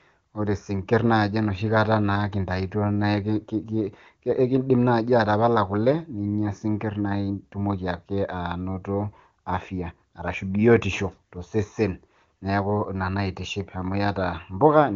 ore sinkir naaji enoshi kata naa kintaituo naa ekidim naaji atapala kule, ninyia isinkir, nitumoki ake anoto afia. arashu biotisho tosesen. neeku ina naaitiship amu iyata impuka